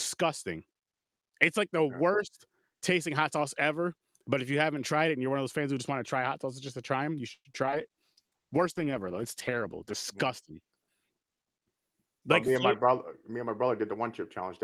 disgusting. It's like the yeah. worst tasting hot sauce ever. But if you haven't tried it and you're one of those fans who just want to try hot sauces just to try them, you should try it. Worst thing ever though. It's terrible, disgusting. Like me and my brother, me and my brother did the one chip challenge.